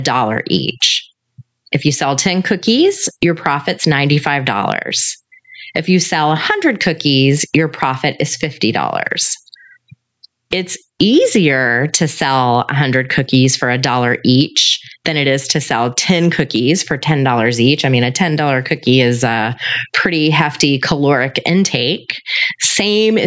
dollar each. If you sell 10 cookies, your profit's $95. If you sell 100 cookies, your profit is $50 it's easier to sell 100 cookies for a dollar each than it is to sell 10 cookies for $10 each. I mean, a $10 cookie is a pretty hefty caloric intake. Same is